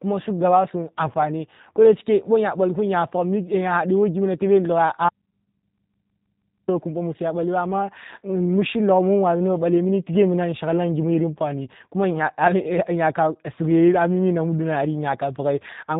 Kuma su gaba sun amfane, ko da chike ъo nya ъallkun nya hade wo gimna tebe nlogah ba kum bamu suya ъalle amma mu chillog mun wabi ni ba ъalle tighe minam nshaglam gimuyirin pagni kuma nyaka sugle amimi namudonari nyaka paghe amma